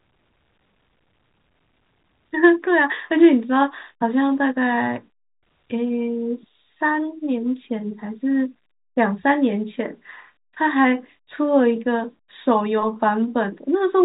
对啊，而且你知道，好像大概诶三年前还是两三年前，他还出了一个手游版本的那个时候